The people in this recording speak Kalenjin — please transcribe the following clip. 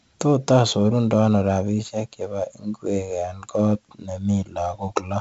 Tota asarundano rabishiek chebo ing'wek eng' koot nemi lagok loo